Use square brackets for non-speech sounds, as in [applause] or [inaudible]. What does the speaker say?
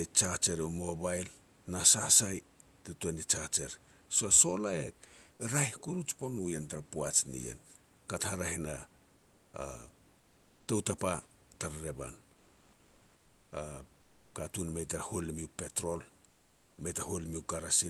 jaj e ru mobile na sa sai te tuan ni jaj er. So [hesitation] solar e raeh koru jipon no ien tara poaj ni ien. Kat haraeh na a tou tapa tar revan, a katun mei ta hual mui petrol, mei ta hual mui karasin